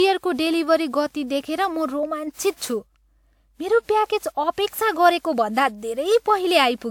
कुरियरको delivery गति देखेर म रोमाञ्चित छु। मेरो प्याकेज अपेक्षा गरेकोभन्दा धेरै पहिले आइपुग्यो!